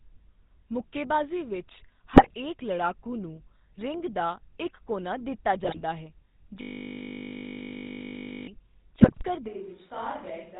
ਮੁੱਕੇਬਾਜ਼ੀ ਵਿੱਚ, ਹਰੇਕ ਲੜਾਕੂ ਨੂੰ ਰਿੰਗ ਦਾ ਇੱਕ ਕੋਨਾ ਦਿੱਤਾ ਜਾਂਦਾ ਹੈ ਚੱਕਰ ਦੇ ਵਿਚਕਾਰ ਬੈਠਦਾ